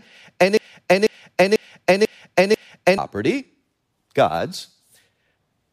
And property, God's,